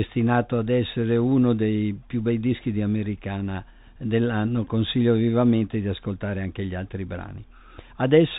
destinato ad essere uno dei più bei dischi di Americana dell'anno, consiglio vivamente di ascoltare anche gli altri brani. Adesso